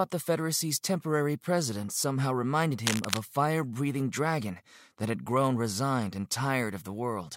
the Federacy's temporary president somehow reminded him of a fire breathing dragon that had grown resigned and tired of the world.